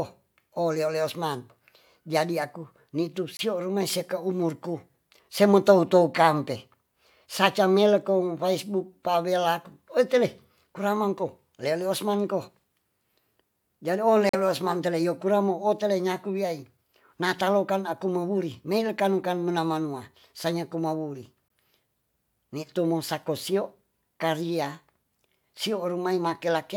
o leo leo seman jadi aku nitu sio rumai seka umur ku sema tau to kante saca ngelekong faisbuk pawelak e tele kuramang ko leo leo semanko jadi o leo leo seman yo kura mo o tele nyaku wiai natal okan aku mamuri neile kan kan mena manua sa nyaku mawuri nitu mo sako sio karia sio rumai ma kela